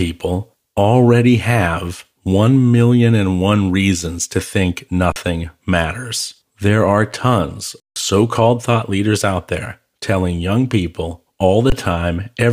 people already have one million and one reasons to think nothing matters. There are tons so called thought leaders out there telling young people all the time,